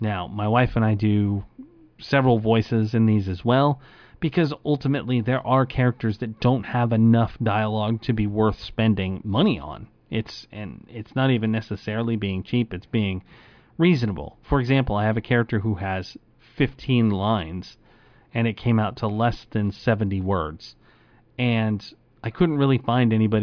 Now, my wife and I do several voices in these as well because ultimately there are characters that don't have enough dialogue to be worth spending money on. It's and it's not even necessarily being cheap, it's being reasonable. For example, I have a character who has 15 lines and it came out to less than 70 words. And I couldn't really find anybody